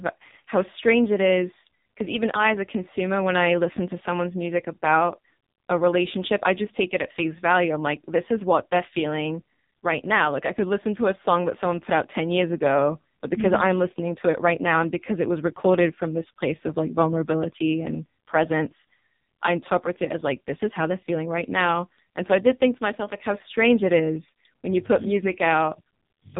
of how strange it is, because even I, as a consumer, when I listen to someone's music about a relationship, I just take it at face value. I'm like, this is what they're feeling right now. Like I could listen to a song that someone put out 10 years ago, but because mm-hmm. I'm listening to it right now and because it was recorded from this place of like vulnerability and presence, I interpret it as like, this is how they're feeling right now. And so I mm-hmm. did think to myself, like, how strange it is when you put mm-hmm. music out